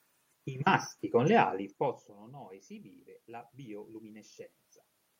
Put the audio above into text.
I maschi con le ali possono o no esibire la bioluminescenza.